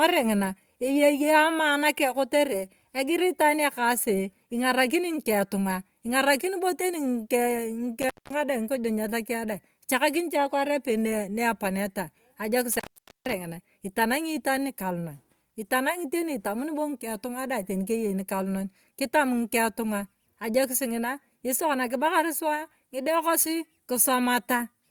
ng'ina eyesiamaan keng ketere egirii itaan ekasii ingarakani nyikengetunga. ingakarani bo akware apei nei eponeta ajukis ngiina itanang'i itaan mikalunon, itanang'teeni itamuni bo ng'iketunga ajokis ngina ngesi tokona kibalari suwa ng'ide tunga ajokis ngina ngesi tokona kibalari suwa ng'de kosi kisomota.